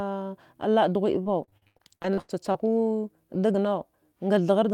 a laə dughudevau anahcha chaku dganau ngathdarada